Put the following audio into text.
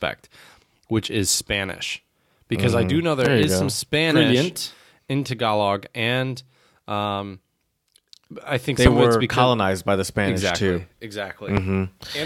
expect, which is Spanish, because mm I do know there, there is some Spanish. Brilliant in Tagalog, and um, I think they were because, colonized by the Spanish exactly, too. Exactly. Mm-hmm. And